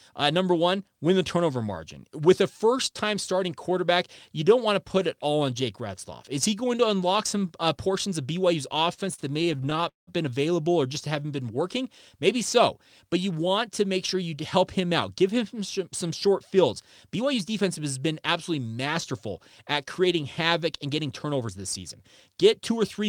Uh, number one, win the turnover margin. With a first time starting quarterback, you don't want to put it all on Jake Retzlaff. Is he going to unlock some uh, portions of BYU's offense that may have not been available or just haven't been working? Maybe so, but you want to make sure you help him out. Give him some, short fields. BYU's defensive has been absolutely masterful at creating havoc and getting turnovers this season. Get two or three